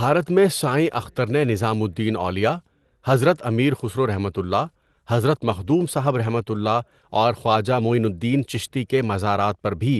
بھارت میں سائیں اختر نے نظام الدین اولیاء، حضرت امیر خسروؒ، حضرت مخدوم صاب ؒ اور خواجہ معین الدین چشتی کے مزارات پر بھی